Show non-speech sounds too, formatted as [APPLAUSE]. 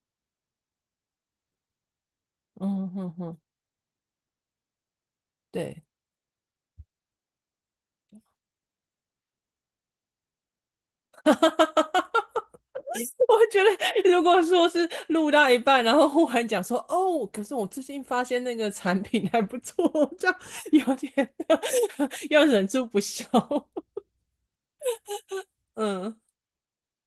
嗯哼哼，对，[LAUGHS] 我觉得如果说是录到一半，然后忽然讲说哦，可是我最近发现那个产品还不错，[LAUGHS] 这样有点 [LAUGHS] 要忍住不笑。[LAUGHS] 嗯，